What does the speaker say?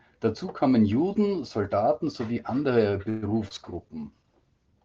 Dazu kamen Juden, Soldaten sowie andere Berufsgruppen.